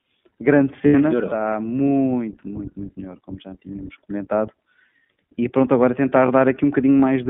Grande cena, está muito, muito, muito melhor, como já tínhamos comentado. E pronto, agora tentar dar aqui um bocadinho mais de